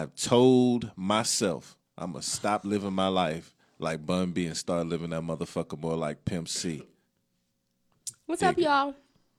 have told myself I'm gonna stop living my life like Bun B and start living that motherfucker more like Pimp C. What's Dig up, it. y'all?